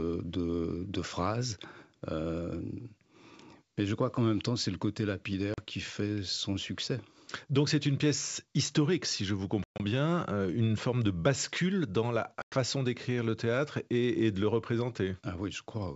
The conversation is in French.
de de phrases. Mais je crois qu'en même temps, c'est le côté lapidaire qui fait son succès. Donc c'est une pièce historique, si je vous comprends bien, euh, une forme de bascule dans la façon d'écrire le théâtre et, et, de le représenter. Ah oui, je crois,